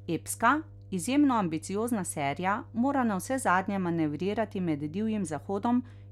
Epska, izjemno ambiciozna serija mora navsezadnje manevrirati med divjim zahodom